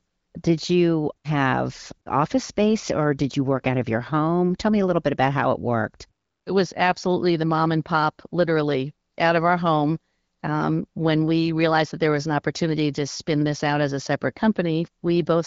Did you have office space or did you work out of your home? Tell me a little bit about how it worked. It was absolutely the mom and pop, literally out of our home. Um, when we realized that there was an opportunity to spin this out as a separate company, we both